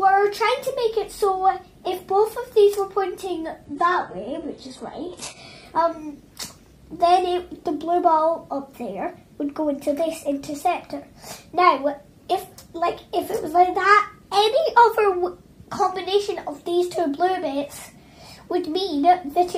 were trying to make it so if both of these were pointing that way, which is right, um, then it, the blue ball up there would go into this interceptor. Now if like if it was like that any other combination of these two blue bits would mean that it